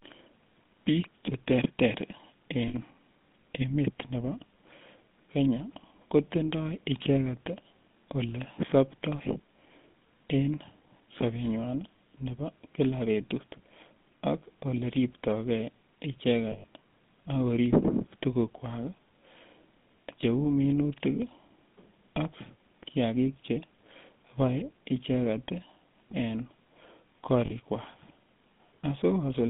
Biik che terter en emet nebo kenya ko tindoi icheget ii ole sobtoi en sobenywan nebo kila betut ak ole ripto gee icheget ak korib tugukwak che uu minutik ii ak kiagik che kiboe icheget ii en korikwak asi